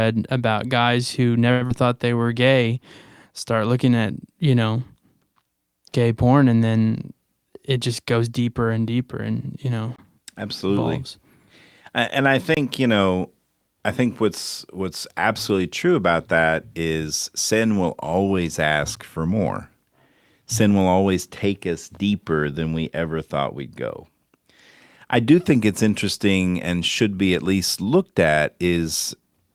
read about guys who never thought they were gay start looking at, you know, gay porn and then it just goes deeper and deeper and, you know, absolutely. Evolves. And I think, you know, I think what's what's absolutely true about that is sin will always ask for more. Sin will always take us deeper than we ever thought we'd go. I do think it's interesting and should be at least looked at is